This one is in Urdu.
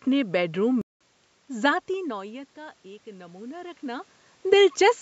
اپنے بیڈ روم ذاتی نوعیت کا ایک نمونہ رکھنا دلچسپ